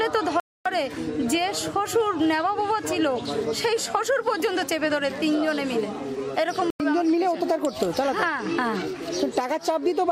তো ধরে ধরে যে শ্বশুর নেবাবাবা ছিল সেই শ্বশুর পর্যন্ত চেপে ধরে তিনজনে মিলে এরকম তিনজন মিলে অত্যাচার করতো চালাতো হ্যাঁ হ্যাঁ টাকা চাপ দিত বা